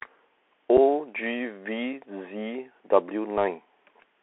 O G V Z W nine